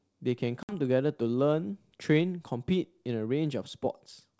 they can come together to learn train compete in a range of sports